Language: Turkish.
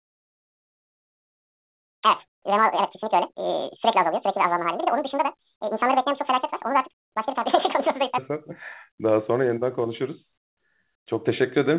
Evet. Üreme evet kesinlikle öyle. Ee, sürekli azalıyor. Sürekli bir azalma halinde. Bir de onun dışında da e, insanları bekleyen birçok felaket var. Onu da artık başka bir tar- konuşmamızda istersen daha sonra yeniden konuşuruz. Çok teşekkür ederim.